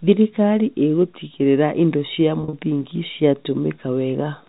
Thirikari ĩgũtigĩrĩra indo cia mũthingi ciatũmĩka wega.